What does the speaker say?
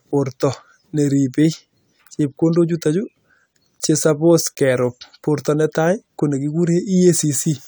borto neribee borta netai kekuree EACC